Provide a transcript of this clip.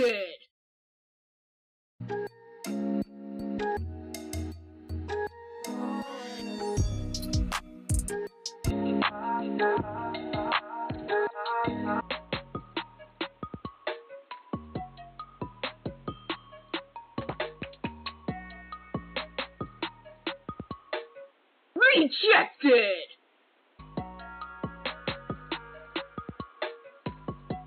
Rejected!